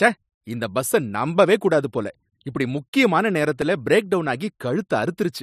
ச்ச! இந்த பஸ்ஸ நம்பவே கூடாது போல, இப்படி முக்கியமான நேரத்துல பிரேக் டவுன் ஆகி கழுத்த அறுத்திருச்சு.